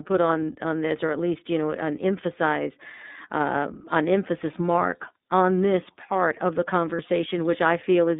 put on on this, or at least you know an emphasize, uh, an emphasis mark on this part of the conversation, which I feel is